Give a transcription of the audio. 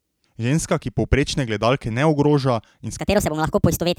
Ženska, ki povprečne gledalke ne ogroža in s katero se bomo lahko poistovetile,